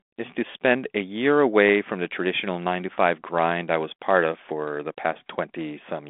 is to spend a year away from the traditional 9 to 5 grind I was part of for the past 20 some